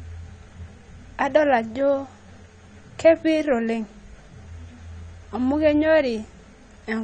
adol ajo kepir oleng' amu kenyori